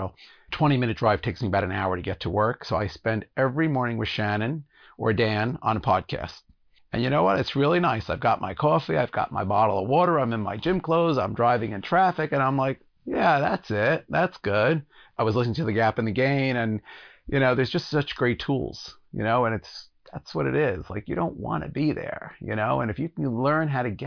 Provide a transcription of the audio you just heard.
20 minute drive takes me about an hour to get to work. So I spend every morning with Shannon or Dan on a podcast. And you know what? It's really nice. I've got my coffee. I've got my bottle of water. I'm in my gym clothes. I'm driving in traffic and I'm like, yeah, that's it. That's good. I was listening to the gap and the gain and you know, there's just such great tools, you know, and it's, that's what it is. Like you don't want to be there, you know, and if you can learn how to get